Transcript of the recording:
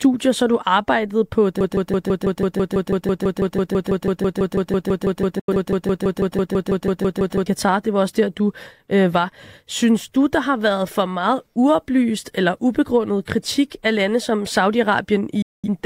studier, så du arbejdede på den Katar. Det var også der, du øh, var. Synes du, der har været for meget uoplyst eller ubegrundet kritik af lande som Saudi-Arabien i, den